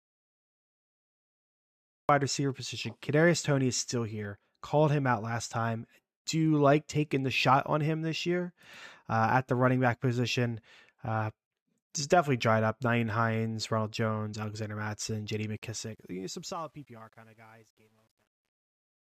wide receiver position. Kadarius Toney is still here. Called him out last time. Do you like taking the shot on him this year uh, at the running back position? Uh, it's definitely dried up. Nyheim Hines, Ronald Jones, Alexander Mattison, J.D. McKissic, you know, some solid PPR kind of guys. Gainwell's down here.